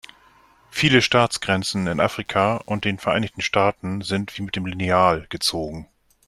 Viele Staatsgrenzen in Afrika und den Vereinigten Staaten sind wie mit dem Lineal gezogen.